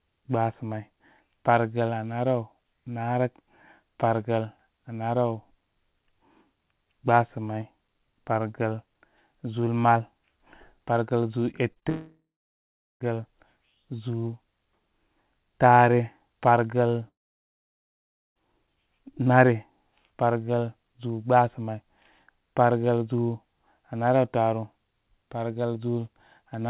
gba sa may, pargəl anarawnaa rək, pargəl runaraw gba samay, pargə i zúú mal. Pargəl zúú ete pawgə zúú taare, pargəl naare, pargəl zúú gbasamay, pargəl zúú anaraw taaru, pargəl zúú